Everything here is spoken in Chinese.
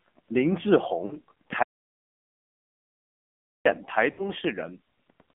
林智鸿，台县台市人。